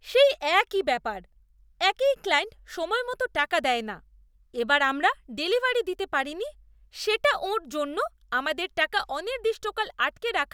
সেই একই ব্যাপার, একেই ক্লায়েন্ট সময়মতো টাকা দেয় না, এবার আমরা ডেলিভারি দিতে পারিনি সেটা ওঁর জন্য আমাদের টাকা অনির্দিষ্টকাল আটকে রাখার